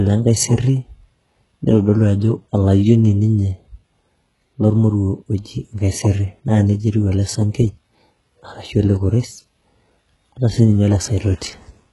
ele nkaiseeri naa olayioni ninye lormoruo oji nkaiseeri, naa nejia etiu ole sankei, arashu ole kores, ata sii ninye ole saitoti.